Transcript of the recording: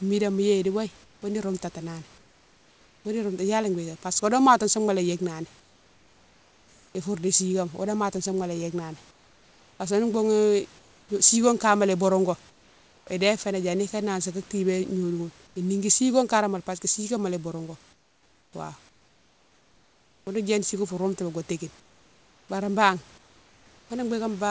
midan mo yéye idi waye ghounou roumtatina ni, ghounou roumtou yalé bigué parce que wo domatome souma lé yike lani ioure di sigoma, wo domatone souma lé yike lani parce que boughoune sigone kama lé inbourougo dé fénan diani ikan nansi ka tibé gnodiou ghoune inigui sogone kara malé parce que sigoma lé bourougo wa. Kounou djéne sigoune fo roumtouma go tékine bari bane ghounné bigué